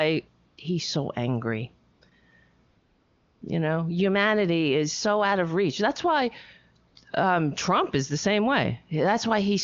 he's so angry. You know, humanity is so out of reach. That's why um, Trump is the same way. That's why he's